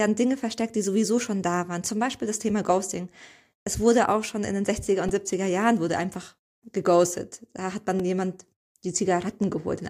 werden Dinge verstärkt, die sowieso schon da waren. Zum Beispiel das Thema Ghosting. Es wurde auch schon in den 60er und 70er Jahren wurde einfach geghostet. Da hat man jemand die Zigaretten geholt, in